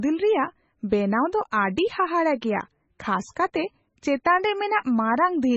ᱨᱮᱭᱟᱜ ᱵᱮᱱᱟᱣ ᱫᱚ ᱟᱹᱰᱤ ᱦᱟᱦᱟᱲᱟᱜ ᱜᱮᱭᱟ, ᱠᱷᱟᱥ ᱠᱟᱛᱮ ᱪᱮᱛᱟᱱ ᱨᱮ ᱢᱮᱱᱟᱜ ᱢᱟᱨᱟᱝ